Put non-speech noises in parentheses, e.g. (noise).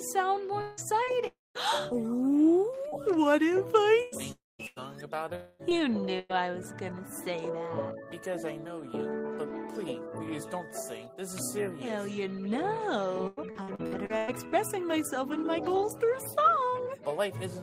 sound more exciting. (gasps) Ooh, what if I song about You knew I was gonna say that. Because I know you. But please, please don't sing. This is serious. Well, you know, I'm better at expressing myself and my goals through song. But life isn't